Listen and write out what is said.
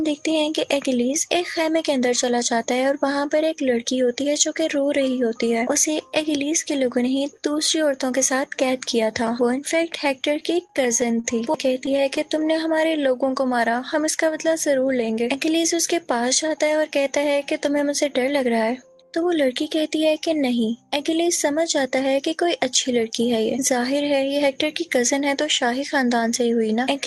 देखते हैं कि एगिलीस एक खेमे के अंदर चला जाता है और वहाँ पर एक लड़की होती है जो कि रो रही होती है उसे एगिलीस के लोगों ने ही दूसरी औरतों के साथ कैद किया था वो इनफेक्ट हेक्टर की कजन थी वो कहती है कि तुमने हमारे लोगों को मारा हम इसका बदला जरूर लेंगे एगिलीस उसके पास जाता है और कहता है कि तुम्हें मुझसे डर लग रहा है तो वो लड़की कहती है कि नहीं एगिलेस समझ जाता है कि कोई अच्छी लड़की है ये जाहिर है ये हेक्टर की कजन है तो शाही खानदान से ही हुई ना